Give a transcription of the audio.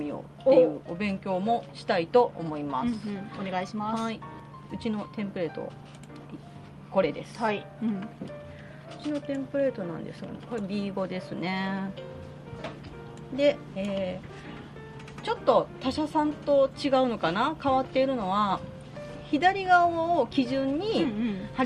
みようっていうお勉強もしたいと思います。うんうん、お願いします、はい。うちのテンプレートこれです。はい。うん、うちのテンプレートなんですが、ね、これ B5 ですね。で、えー、ちょっと他社さんと違うのかな変わっているのは左側を基準に張